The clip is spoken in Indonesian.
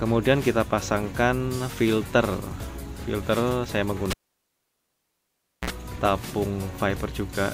kemudian kita pasangkan filter filter saya menggunakan tapung fiber juga